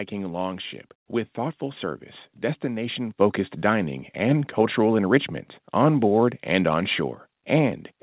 Viking longship with thoughtful service, destination focused dining, and cultural enrichment on board and on shore. And